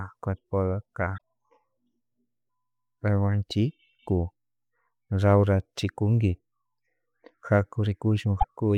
cuerpoka aguanchi ku rawrachikunki jaku rikushun jaku